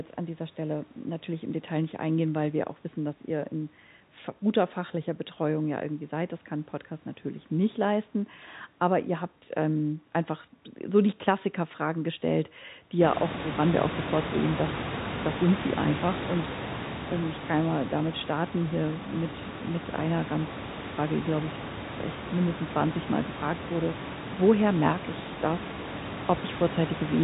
jetzt an dieser Stelle natürlich im Detail nicht eingehen, weil wir auch wissen, dass ihr in guter fachlicher Betreuung ja irgendwie seid. Das kann ein Podcast natürlich nicht leisten. Aber ihr habt ähm, einfach so die Klassikerfragen gestellt, die ja auch, woran wir auch sofort sehen, dass das sind sie einfach. Und ähm, ich kann ja mal damit starten hier mit, mit einer ganz Frage, die, glaube ich, echt mindestens 20 Mal gefragt wurde. Woher merke ich das, ob ich vorzeitige